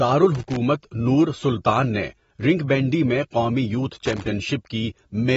دارالحکومت Nur Sultan نے rink bandy میں قومی یوتھ چیمپئن شپ کی